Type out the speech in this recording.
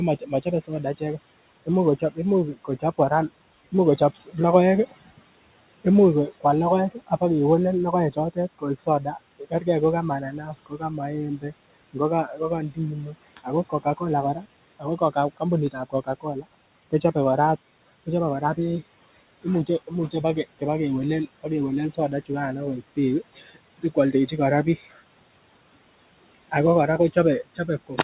mochobe Soda ichegen imuch kwal logoek ak ibakewelel logoek chotet koik Soda kergee ingogaa mananas ,ingogaa maembe, ngogaa ndimo, ago kompunit ab Cocacola kochobe kora beek imuche ibokewelel Soda ichugan ibokoik beek sikwoldechi kora biik, ako kora chobe Cofee